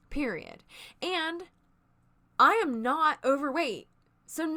Period. And I am not overweight. So,